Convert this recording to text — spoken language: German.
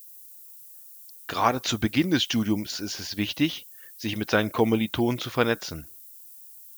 Gerade zu Beginn des Studiums ist es wichtig, sich mit seinen Kommilitonen zu vernetzen.